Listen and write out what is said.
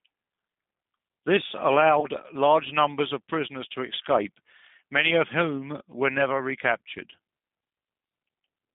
This allowed large numbers of prisoners to escape, many of whom were never recaptured.